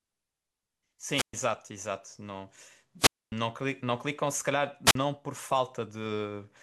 sim, exato, exato. Não, Não, cli- não clicam, se calhar não por falta de.